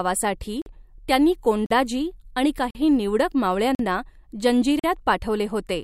डावासाठी त्यांनी कोंडाजी आणि काही निवडक मावळ्यांना जंजीऱ्यात पाठवले होते.